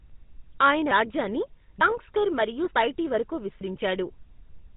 ఆయన రాజ్యాన్ని జాంగ్స్కర్ మరియు స్పైటి వరకు విస్తరించాడు.